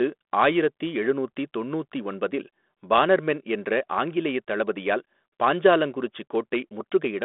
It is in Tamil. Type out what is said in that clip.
ஆயிரத்தி எழுநூத்தி தொன்னூத்தி ஒன்பதில் பானர்மென் என்ற ஆங்கிலேயத் தளபதியால் பாஞ்சாலங்குறிச்சி கோட்டை முற்றுகையிடப்பட்டது.